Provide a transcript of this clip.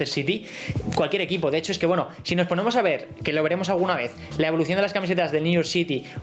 City. Cualquier equipo. De hecho, es que bueno, si nos ponemos a ver, que lo veremos alguna vez, la evolución de las camisetas del New York City